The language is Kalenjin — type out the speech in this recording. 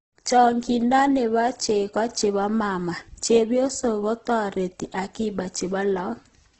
Chang'indo nepo chego chepo mama:Chepyosok kotoreti akiba chepo lagok